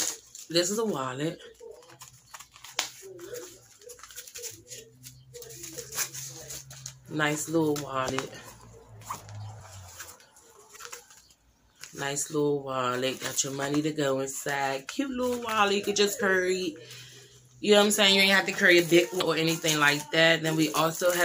This is a wallet. Nice little wallet. Nice little wallet. Got your money to go inside. Cute little wallet. You could just curry. You know what I'm saying? You ain't have to curry a big one or anything like that. Then we also have